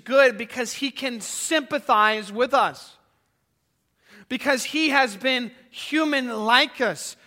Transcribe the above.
good because he can sympathize with us, because he has been human like us,